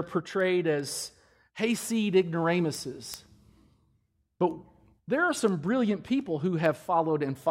portrayed as hayseed ignoramuses, but there are some brilliant people who have followed and